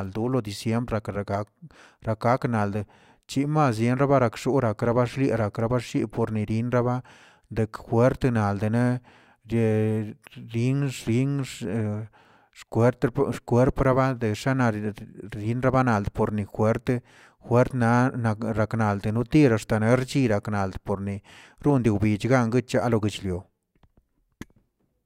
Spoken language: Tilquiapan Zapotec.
dolo diciembr akregak rakakꞌ naldə chin mas yenra barakxoorak gakrabarshiera gakrabaxchiela pornirinraba dek juertenald dene de lninx xnis xkwate por kwerpara dexanare rienrabanald pornijuerte juert na xakaxanald notir xtaa na erchirakra nald porni donde wbich gangue chalo guechlio